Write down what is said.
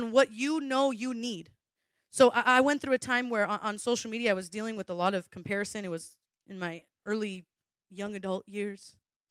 what you know you need so I, I went through a time where on, on social media I was dealing with a lot of comparison. It was in my early young adult years,